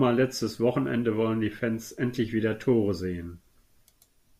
letztes Wochenende wollen die Fans endlich wieder Tore sehen.